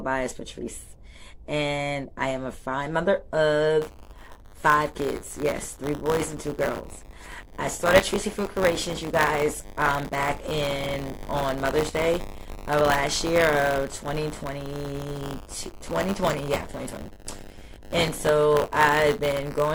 by is Patrice, and I am a fine mother of five kids. Yes, three boys and two girls. I started Tricee Fruitcreations, you guys, um, back in on Mother's Day of last year of 2020, 2020, yeah, 2020. And so I've been going